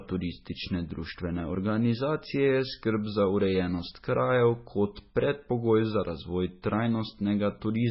turistične društvene organizacije je skrb za urejenost krajev kot predpogoj za razvoj trajnostnega turizma.